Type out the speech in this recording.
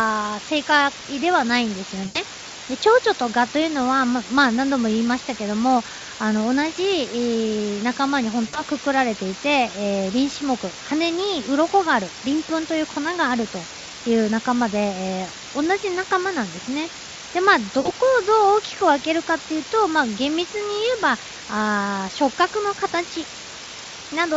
あ正解ではないんですよね。で、蝶々と蛾というのは、ま、まあ何度も言いましたけども、あの、同じ、えー、仲間に本くくられていて、えー、林種目、羽に鱗がある、鱗粉という粉があるという仲間で、えー、同じ仲間なんですね。で、まあ、どこをどう大きく分けるかっていうと、まあ、厳密に言えば、あ触覚の形など